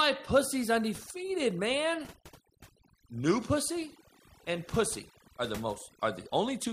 why pussy's undefeated, man. New pussy and pussy are the most are the only two